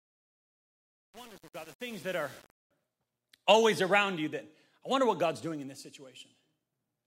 The wonders of God, the things that are always around you that I wonder what God's doing in this situation.